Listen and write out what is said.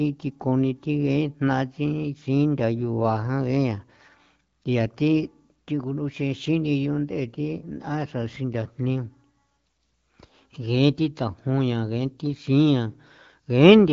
thinkuni thi ngee jna thi siin ntha yugua jan ngeeña yaa thi thingu xruxenxini yu nd'e thi n'a xa xii ntha jni ngee thi tajun yaa ngee thi siin yaa ngee nthia